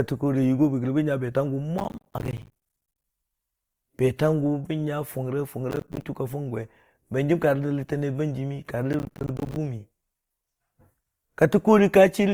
Bətanggʊ bən nya fʊng rə-fʊngəri bən nya ka fʊng gwe, banjim karə dəllitəta neebə banjiim, ba bʊʊwʊm, kattəkori ka chiirə